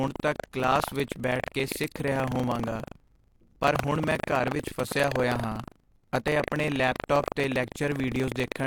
ਹੁਣ ਤੱਕ ਕਲਾਸ ਵਿੱਚ ਬੈਠ ਕੇ ਸਿੱਖ ਰਿਹਾ ਹੋਵਾਂਗਾ, ਪਰ ਹੁਣ ਮੈਂ ਘਰ ਵਿੱਚ ਫਸਿਆ ਹੋਇਆ ਹਾਂ ਅਤੇ ਆਪਣੇ ਲੈਪਟਾਪ 'ਤੇ ਲੈਕਚਰ ਵੀਡੀਓਜ਼ ਦੇਖਣ